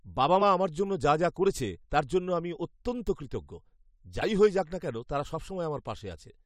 বাবা মা আমার জন্য যা যা করেছে তার জন্য আমি অত্যন্ত কৃতজ্ঞ। যাই হয়ে যাক না কেন, তারা সবসময় আমার পাশে আছে।